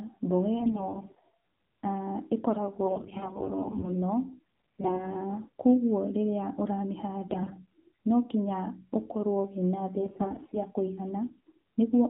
mboga ĩno ĩkoragwo ya goro mũno, na koguo rĩrĩa ũramĩhanda, nonginya ũkorwo ũrĩ na mbeca ciakũigana nĩguo